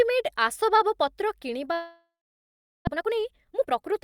ଆସବାବପତ୍ର କିଣିବାର ସମ୍ଭାବନାକୁ ନେଇ ମୁଁ ପ୍ରକୃତରେ